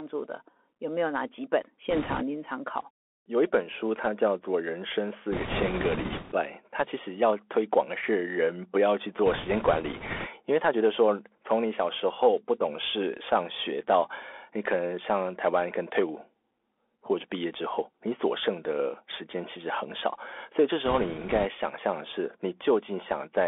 助的，有没有哪几本现场临场考？有一本书，它叫做《人生四个千个礼拜》，它其实要推广的是人不要去做时间管理，因为他觉得说，从你小时候不懂事上学到你可能上台湾，可能退伍。或者毕业之后，你所剩的时间其实很少，所以这时候你应该想象的是，你究竟想在